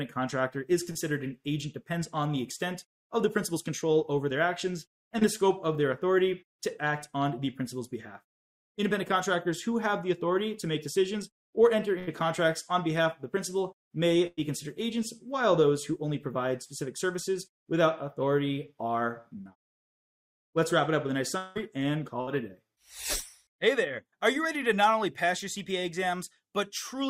contractor is considered an agent depends on the extent of the principal's control over their actions and the scope of their authority to act on the principal's behalf. Independent contractors who have the authority to make decisions or enter into contracts on behalf of the principal may be considered agents, while those who only provide specific services without authority are not. Let's wrap it up with a nice summary and call it a day. Hey there! Are you ready to not only pass your CPA exams, but truly